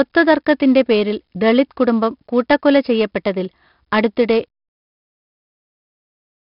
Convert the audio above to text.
സ്വത്തു തർക്കത്തിൻറെ പേരിൽ ദളിത് കുടുംബം കൂട്ടക്കൊല ചെയ്യപ്പെട്ടതിൽ അടുത്തിടെ വ്യാപകമായ അക്രമങ്ങൾ നടന്നിരുന്നു